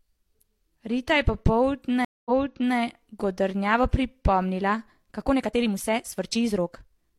Rita je popoldne godrnjavo pripomnila, kako nekaterim vse sfrči iz rok.